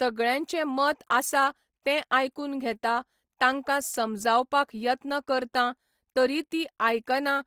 सगळ्यांचें मत आसा तें आयकून घेता, तांकां समजावपाक यत्न करतां, तरी तीं आयकना